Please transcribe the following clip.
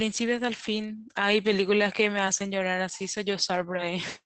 principio hasta el fin, hay películas que me hacen llorar así, soy yo por ahí.